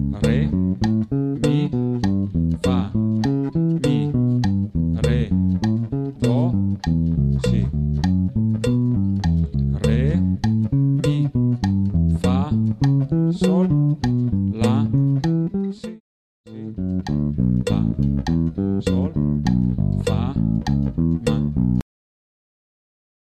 sol, la, si, si, la, sol, fa, ma.